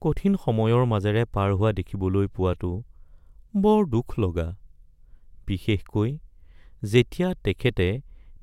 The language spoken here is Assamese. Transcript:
কঠিন সময়ৰ মাজেৰে পাৰ হোৱা দেখিবলৈ পোৱাটো বৰ দুখলগা, বিশেষকৈ যেতিয়া তেখেতে